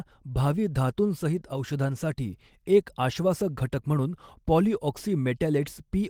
भावी धातुंसहितऔषधांसाठी एक आश्वासक घटक म्हणून पॉलिऑक्सिमेटॅलेट्स